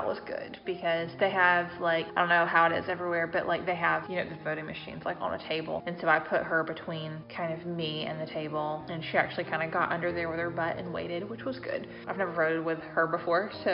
was good because they have like, I don't know how it is everywhere, but like they have, you know, the voting machines like on a table. And so I put her between kind of me and the table and she actually kind of got under there with her butt and waited, which was good. I've never voted with her before, so